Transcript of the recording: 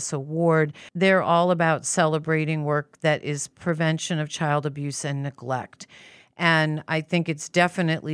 this award, they're all about celebrating work that is prevention of child abuse and neglect. And I think it's definitely